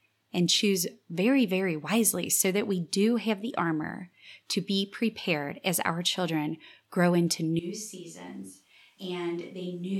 and choose very, very wisely so that we do have the armor to be prepared as our children grow into new seasons and they